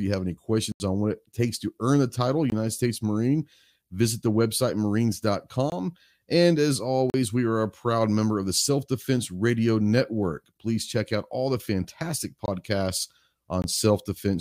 you have any questions on what it takes to earn the title United States Marine, visit the website marines.com. And as always, we are a proud member of the Self Defense Radio Network. Please check out all the fantastic podcasts on